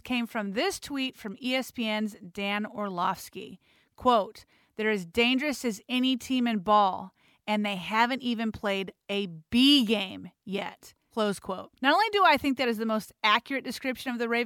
came from this tweet from ESPN's Dan Orlovsky. Quote, they're as dangerous as any team in ball, and they haven't even played a B game yet. Close quote. Not only do I think that is the most accurate description of the Ravens